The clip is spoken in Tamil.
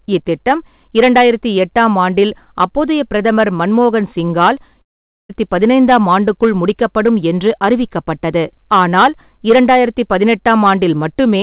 இத்திட்டம் இரண்டாயிரத்தி எட்டாம் ஆண்டில் அப்போதைய பிரதமர் மன்மோகன் சிங்கால் இரண்டாயிரத்தி பதினைந்தாம் ஆண்டுக்குள் முடிக்கப்படும் என்று அறிவிக்கப்பட்டது, ஆனால் இரண்டாயிரத்தி பதினெட்டாம் ஆண்டில் மட்டுமே